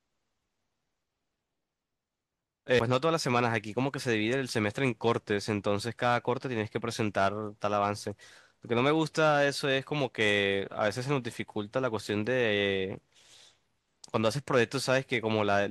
Eh, pues no todas las semanas, aquí como que se divide el semestre en cortes, entonces cada corte tienes que presentar tal avance. Lo que no me gusta eso es como que a veces se nos dificulta la cuestión de cuando haces proyectos, sabes que como la,